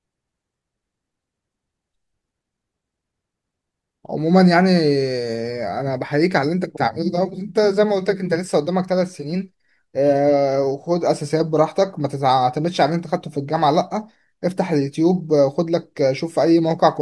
عموما يعني آه، انا بحييك على اللي انت بتعمله ده انت زي ما قلت لك انت لسه قدامك ثلاث سنين آه، وخد اساسيات براحتك ما تعتمدش على اللي انت خدته في الجامعه لا افتح اليوتيوب آه، خد لك آه، شوف في اي موقع